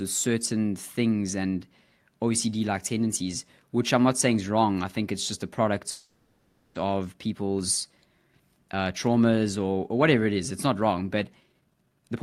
with certain things and OCD like tendencies which I'm not saying is wrong I think it's just a product of people's uh, traumas or, or whatever it is. It's not wrong, but the